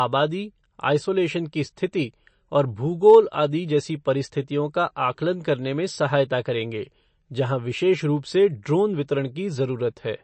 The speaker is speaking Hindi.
आबादी, आइसोलेशन की स्थिति और भूगोल आदि जैसी परिस्थितियों का आकलन करने में सहायता करेंगे, जहां विशेष रूप से ड्रोन वितरण की जरूरत है।